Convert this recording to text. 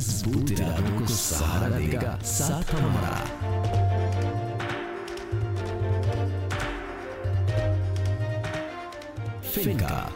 मजबूत इरादों को सहारा देगा साथ हमारा फिनका